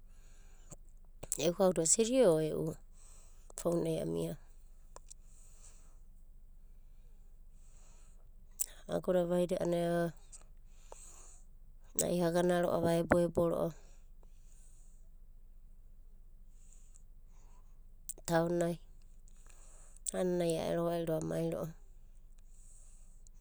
osidi o e'u founai amiava. Agoda vaida a'anai agana aeboebo ro'ava taonai a'ananai a ero va'iro amai ro'ava.